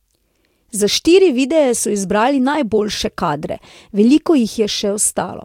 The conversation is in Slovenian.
Za štiri videe so izbrali najboljše kadre, veliko jih je še ostalo.